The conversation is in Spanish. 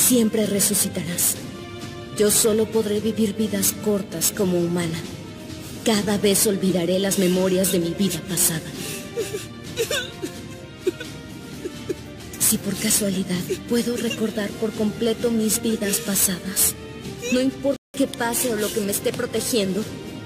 siempre resucitarás. Yo solo podré vivir vidas cortas como humana. Cada vez olvidaré las memorias de mi vida pasada. Si por casualidad puedo recordar por completo mis vidas pasadas, no importa qué pase o lo que me esté protegiendo,